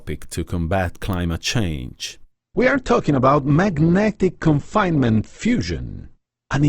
topic to combat climate change. We are talking about magnetic confinement fusion, an